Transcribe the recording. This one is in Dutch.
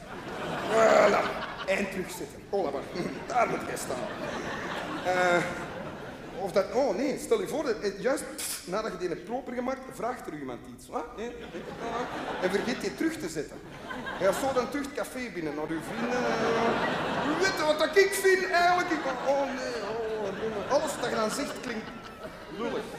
voilà. en terugzetten. Oh, daar moet jij staan. Uh, of dat, oh nee, stel je voor, dat, eh, juist nadat je die hebt proper gemaakt, vraagt er iemand iets. Wat? en vergeet die terug te zetten. En zo dan terug het café binnen naar uw vrienden. Eh. U weet wat dat ik vind eigenlijk. Ik, oh, oh nee, oh, alles wat je dan zegt klinkt lullig.